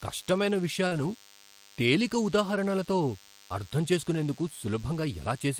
కష్టమైన విషయాలను తేలిక ఉదాహరణలతో అర్థం చేసుకునేందుకు సులభంగా ఎలా